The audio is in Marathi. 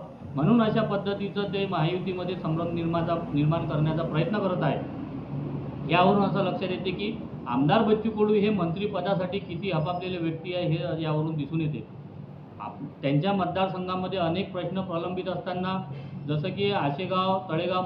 म्हणून अशा पद्धतीचं ते महायुतीमध्ये संभ्रम निर्माचा निर्माण करण्याचा प्रयत्न करत आहे यावरून असं लक्षात येते की आमदार बच्चू कडू हे मंत्रिपदासाठी किती हपापलेले व्यक्ती आहे हे यावरून दिसून येते आप त्यांच्या मतदारसंघामध्ये अनेक प्रश्न प्रलंबित असताना जसं की आशेगाव तळेगाव